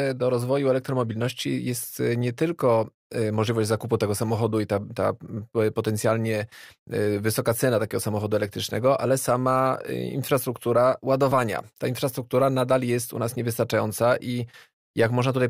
do rozwoju elektromobilności jest y, nie tylko y, możliwość zakupu tego samochodu i ta, ta potencjalnie wysoka cena takiego samochodu elektrycznego, ale sama infrastruktura ładowania. Ta infrastruktura nadal jest u nas niewystarczająca i jak można tutaj